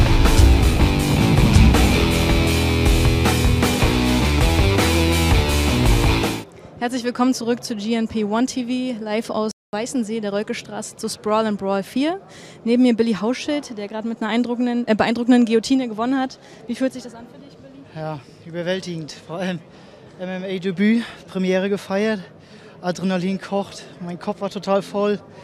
Herzlich willkommen zurück zu GNP One TV, live aus Weißensee, der Röckestraße, zu Sprawl and Brawl 4. Neben mir Billy Hauschild, der gerade mit einer äh, beeindruckenden Guillotine gewonnen hat. Wie fühlt sich das an für dich, Billy? Ja, überwältigend. Vor allem MMA-Debüt, Premiere gefeiert, Adrenalin kocht, mein Kopf war total voll.